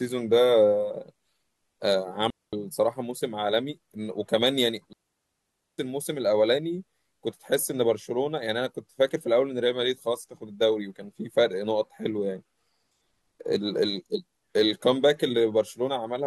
السيزون ده آه، عمل صراحة موسم عالمي إن- وكمان يعني الموسم الأولاني كنت تحس إن برشلونة يعني أنا كنت فاكر في الأول إن ريال مدريد خلاص تاخد الدوري وكان في فرق نقط حلو يعني ال ال ال الكامباك اللي برشلونة عملها